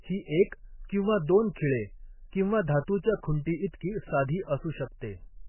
ही एक किंवा दोन खिळे किंवा धातूच्या खुंटीइतकी साधी असू शकते.